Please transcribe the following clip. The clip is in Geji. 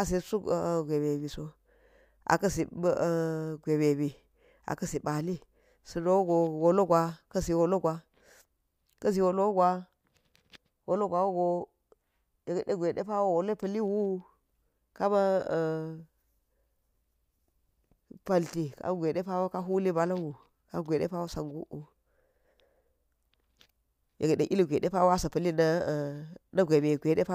za̱t suk gweme mi so à kzi gwemi a kzi ɓaali snowugo wolloh gwa kzi wolloh wu gwo yek degwe depa we wolloh piliwo ka ma pilti kangwe de pawoo ka huli mbaalin woo kang we depawoo sa gwuk wu, yekde ilgwe depawo a sipili nni gweme gwe depawo